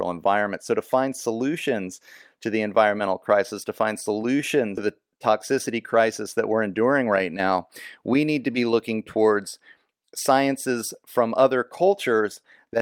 environment. So to find solutions to the environmental crisis, to find solutions the toxicity crisis that we're enduring right now, we need to be looking towards sciences from other cultures that